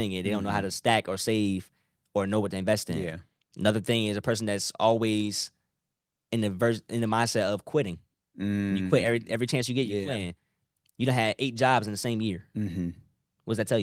it. They mm-hmm. don't know how mm-hmm. to stack or save or know what to invest in. Yeah. Another thing is a person that's always in the in the mindset of quitting. Mm. You quit mm. every every chance you get. You're yeah. playing. You done had eight jobs in the same year. Mm-hmm. What does that tell